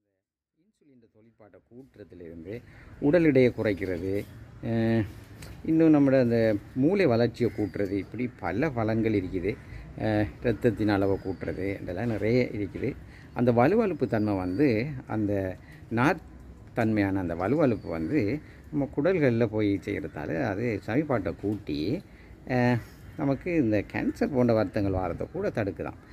அந்த இன்சுலின் தொழிற்பாட்டை கூட்டுறதுலேருந்து உடல் எடையை குறைக்கிறது இன்னும் நம்மளோட அந்த மூளை வளர்ச்சியை கூட்டுறது இப்படி பல பலன்கள் இருக்குது இரத்தத்தின் அளவை கூட்டுறது இதெல்லாம் நிறைய இருக்குது அந்த வலுவழுப்பு தன்மை வந்து அந்த நார் தன்மையான அந்த வலுவழுப்பு வந்து நம்ம குடல்களில் போய் செய்கிறதால அது சமிப்பாட்டை கூட்டி நமக்கு இந்த கேன்சர் போன்ற வருத்தங்கள் வாரத்தை கூட தடுக்குதான்